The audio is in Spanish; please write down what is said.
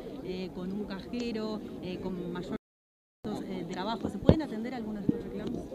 eh, con un cajero, eh, con mayor puestos eh, trabajo. ¿Se pueden atender algunos de estos reclamos?